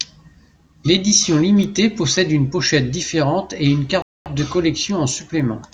L'édition limitée possède une pochette différente et une carte de collection en supplément.